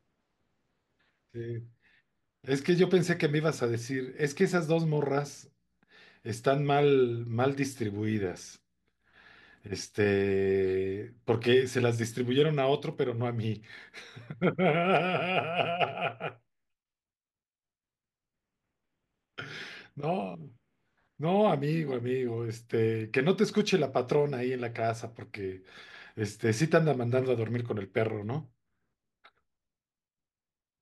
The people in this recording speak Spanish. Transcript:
eh, es que yo pensé que me ibas a decir, es que esas dos morras están mal, mal distribuidas. Este, porque se las distribuyeron a otro, pero no a mí. No, no, amigo, amigo, este, que no te escuche la patrona ahí en la casa, porque este, sí te anda mandando a dormir con el perro, ¿no?